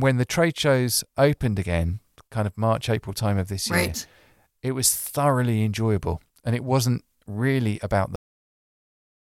when the trade shows opened again, kind of March April time of this year. Right it was thoroughly enjoyable. And it wasn't really about the wasn't